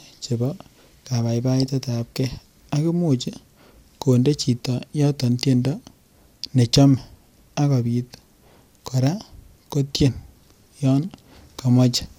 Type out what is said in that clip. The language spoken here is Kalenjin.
chebo kabaibaitet ab ge ak imuch konde chito yoton tiendo nechome ak kobit kora kotien yon komoche